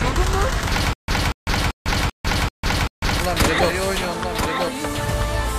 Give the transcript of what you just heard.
düşürdün mü? lan? Reload.